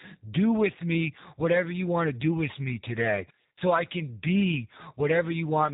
Do with me whatever you want to do with me today so I can be whatever you want